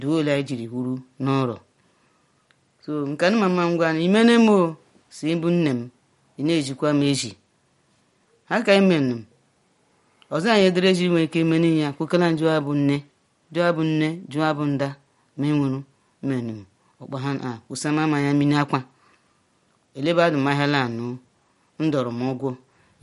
the whole ayi jiri wuru nu oro. So nkanu mamam ngwanui imenem o su ibu nnem ine zukwam enzih haka imenum oza nye ederezi nweruike menumya kwekalam juwa bu nne, juwa bu nne juwa bu ndah meh nweru menum okpa ha nu ah, kwosamam anya mini akwa elebadu ma hia-la nu ndorum-ogwo,